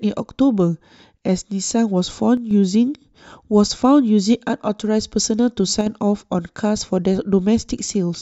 in October as Nissan was found using unauthorised personnel to sign off on cars for domestic sales